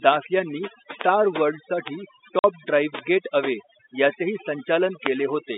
दास यांनी स्टार वर्ल्डसाठी top drive getaway याचेही संचालन केले होते.